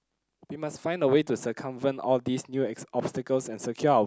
we must find a way to circumvent all these new is obstacles and secure our